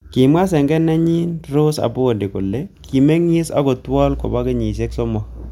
Kimwa senge nenyi Rose Apondi kole kimingis ak Othuol kobo kenyishek somok